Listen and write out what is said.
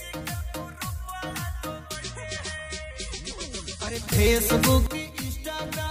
अरे Facebook Instagram